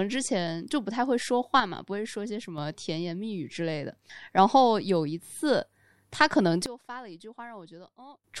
之前就不太会说话嘛，不会说些什么甜言蜜语之类的。然后有一次，他可能就发了一句话，让我觉得哦，